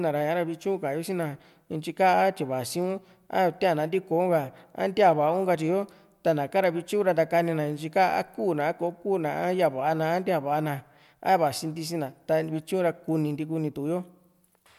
ra ña´ra vityu ka´an yo si na intyi ka a tyi vasi´u a ntia nantikou ´ka a a ntia va´a u katyi yo tana ka ra vityu ntakani na ntyi ká a ku´na a kò´o g¿ku´na a yava a na a ntía va´a na a vasintisi na ta vityu ra kuninti kunituyo